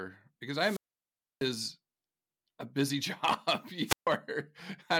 Because is a busy job. you are.